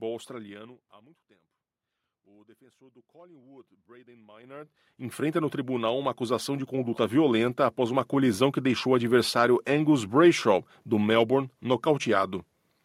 Australiano, há muito tempo. O defensor do Collingwood, Braden Minard, enfrenta no tribunal uma acusação de conduta violenta após uma colisão que deixou o adversário Angus Brayshaw, do Melbourne, nocauteado.